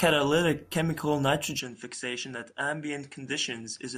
Catalytic chemical nitrogen fixation at ambient conditions is an